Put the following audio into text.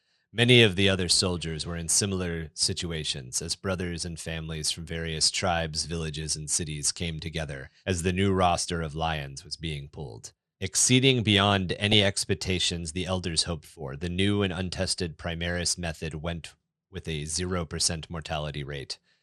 Many of the other soldiers were in similar situations as brothers and families from various tribes, villages, and cities came together as the new roster of lions was being pulled. Exceeding beyond any expectations the elders hoped for, the new and untested Primaris method went with a 0% mortality rate